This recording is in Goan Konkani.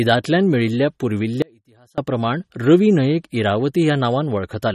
वेदांतल्यान मेळिल्ल्या पुर्विल्ल्या इतिहासाप्रमाण रवी न्हंयेक इरावती ह्या नांवान वळखताले.